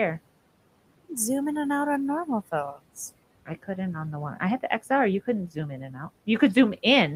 care. You can zoom in and out on normal phones. I couldn't on the one I had the XR. You couldn't zoom in and out. You could zoom in,